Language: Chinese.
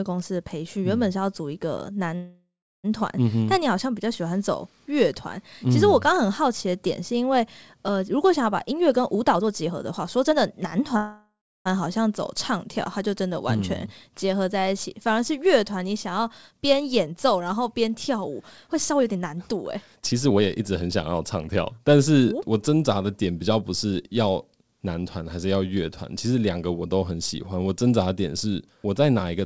公司的培训，原本是要组一个男团，但你好像比较喜欢走。乐团其实我刚刚很好奇的点，是因为呃，如果想要把音乐跟舞蹈做结合的话，说真的，男团好像走唱跳，他就真的完全结合在一起；反而是乐团，你想要边演奏然后边跳舞，会稍微有点难度。哎，其实我也一直很想要唱跳，但是我挣扎的点比较不是要男团还是要乐团，其实两个我都很喜欢。我挣扎的点是我在哪一个